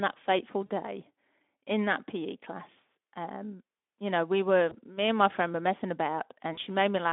that fateful day in that PE class, um, you know, we were, me and my friend were messing about and she made me